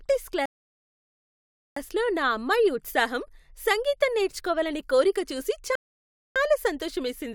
Practice క్లాస్లో నా అమ్మాయి ఉత్సాహం, సంగీతం నేర్చుకోవాలనే కోరిక చూసి చాలా సంతోషమేసింది.